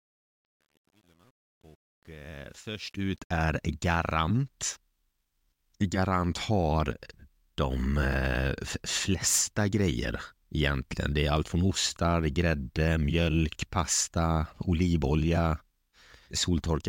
de säljer på hyllorna och eh, först ut är Garant Garant har de eh, flesta grejer egentligen. Det är allt från ostar, grädde, mjölk, pasta, olivolja, soltorkade